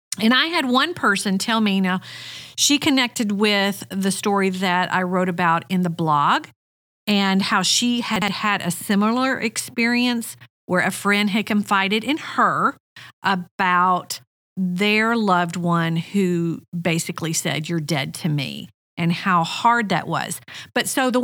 And I had one person tell me now, she connected with the story that I wrote about in the blog and how she had had a similar experience where a friend had confided in her about their loved one who basically said, You're dead to me, and how hard that was. But so the